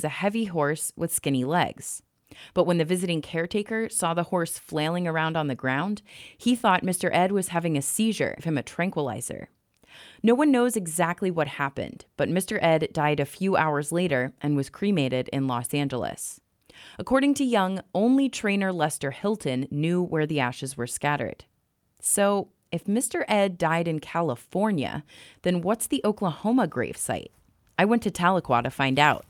a heavy horse with skinny legs. But when the visiting caretaker saw the horse flailing around on the ground, he thought Mr. Ed was having a seizure him a tranquilizer. No one knows exactly what happened, but Mr. Ed died a few hours later and was cremated in Los Angeles. According to Young, only trainer Lester Hilton knew where the ashes were scattered. So, if Mr. Ed died in California, then what's the Oklahoma grave site? I went to Tahlequah to find out.